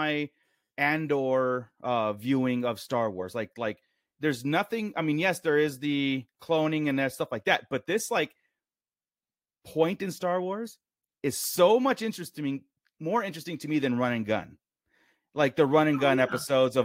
my Andor uh, viewing of Star Wars. Like like there's nothing. I mean, yes, there is the cloning and that stuff like that, but this like point in Star Wars is so much interesting, more interesting to me than Run and Gun. Like the run and oh, gun oh, yeah. episodes of